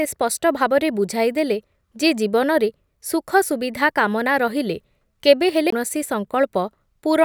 ସ୍ପଷ୍ଟଭାବରେ ବୁଝାଇଦେଲେ, ଯେ ଜୀବନରେ ସୁଖସୁବିଧା କାମନା ରହିଲେ କେବେହେଲେ କୌଣସି ସଂକଳ୍ପ ପୂରଣ